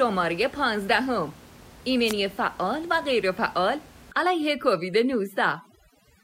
شماره 15 هم. ایمنی فعال و غیر فعال علیه کووید 19